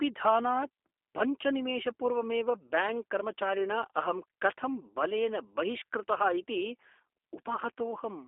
अपिधानात् निमेषपूर्वमेव ब्याङ्क् कर्मचारिणा अहं कथं बलेन बहिष्कृतः इति उपहतोऽहम्।